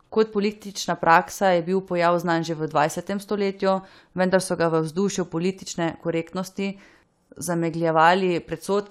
Kot politična praksa je bil pojav znan že v dvajsetem stoletju, vendar so ga v vzdušju politične korektnosti zamegljevali predsodki,